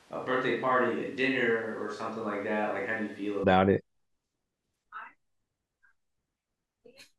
a birthday party, a dinner, or something like that? Like, how do you feel about it?